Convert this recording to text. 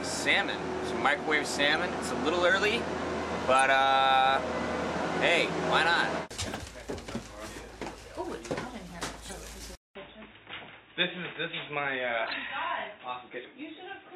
salmon, some microwave salmon. It's a little early, but uh, Hey, why not? Oh, it's not in here. this is the kitchen. This is this is my uh, oh awesome kitchen. You should have